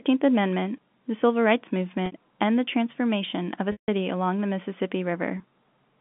13th Amendment, the Civil Rights Movement, and the transformation of a city along the Mississippi River.